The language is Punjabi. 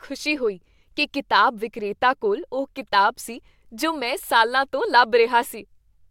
ਖੁਸ਼ੀ ਹੋਈ ਕਿ ਕਿਤਾਬ ਵਿਕਰੇਤਾ ਕੋਲ ਉਹ ਕਿਤਾਬ ਸੀ ਜੋ ਮੈਂ ਸਾਲਾਂ ਤੋਂ ਲੱਭ ਰਿਹਾ ਸੀ!